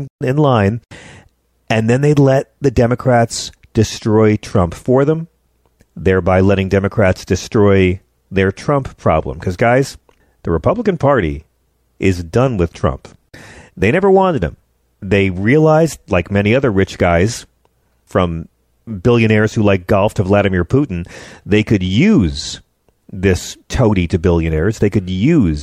in line. And then they'd let the Democrats destroy Trump for them, thereby letting Democrats destroy their Trump problem. Because, guys, the Republican Party is done with Trump. They never wanted him. They realized, like many other rich guys from billionaires who like golf to Vladimir Putin, they could use this toady to billionaires. They could use